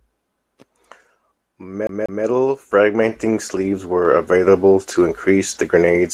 Metal fragmenting sleeves were available to increase the grenade's